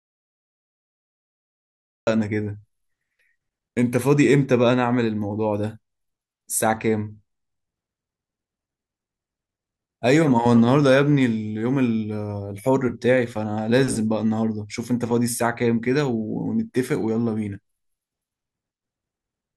اتفقنا كده أنت فاضي إمتى بقى نعمل الموضوع ده؟ الساعة كام؟ ايوه ما هو النهارده يا ابني اليوم ال- الحر بتاعي فانا لازم بقى النهارده شوف انت فاضي الساعه كام كده و- ونتفق ويلا بينا